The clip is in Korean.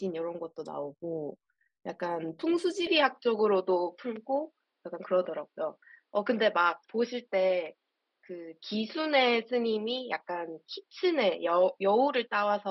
이런 것도 나오고 약간 풍수지리학 쪽으로도 풀고 약간 그러더라고요. 어, 근데 막 보실 때 그 기순의 스님이 약간 키친의 여, 여우를 따와서